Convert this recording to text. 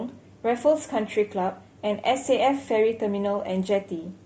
Raffles Country Club and S A F Ferry Terminal And Jetty